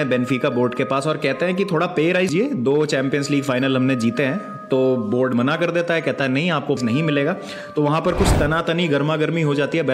हैं Benfica board के पास और कहते हैं कि थोड़ा पे राइज दीजिए दो चैंपियंस लीग फाइनल हमने जीते हैं तो बोर्ड मना कर देता है कहता है नहीं आपको राइज नहीं मिलेगा तो वहाँ पर कुछ तनातनी गर्मा गर्मी हो जाती है